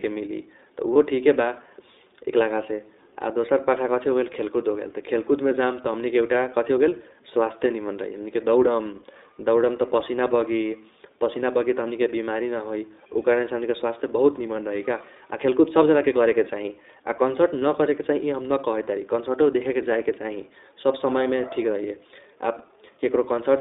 मिली त उहो ठीके बा एकलाखासे। दोसर पाखा कथी होगेल खेलकुद होगेल त खेलकुदमे जाम त हमनीके एउटा कथी होगेल स्वास्थ्य निमन रही। हमनीके दौडम दौडम त पसीना बगी पसीना बगी त हमनीके बीमारी न होइ उ कारणसे हमनीके स्वास्थ्य बहुत निमन रहि का। आ खेलकुद सब जनाके करेके चाही आ कॉन्सर्ट न करेके चाही इ हम न कहितारी कॉन्सर्टो देखेके जाइके चाही। सब समयमे ठीक रहैये। आब केकरो कॉन्सर्ट